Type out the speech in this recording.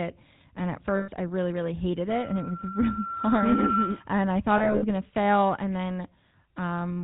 it. And at first, I really, really hated it, and it was really hard. and I thought I was going to fail. And then um,